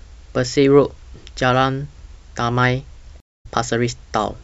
Berkshire Road Jalan Damai Pasir Ris Town